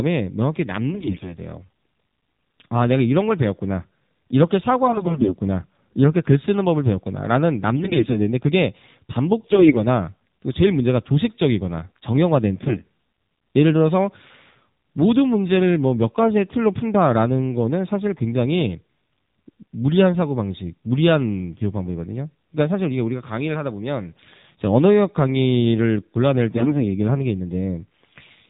다음에 명확히 남는 게 있어야 돼요. 아, 내가 이런 걸 배웠구나. 이렇게 사고하는 법을 배웠구나. 이렇게 글 쓰는 법을 배웠구나라는 남는 게 있어야 되는데 그게 반복적이거나 또 제일 문제가 도식적이거나 정형화된 틀. 예를 들어서 모든 문제를 뭐 몇 가지의 틀로 푼다라는 거는 사실 굉장히 무리한 사고 방식, 무리한 교육 방법이거든요. 그러니까 사실 이게 우리가 강의를 하다 보면 언어역 강의를 골라낼 때 항상 얘기를 하는 게 있는데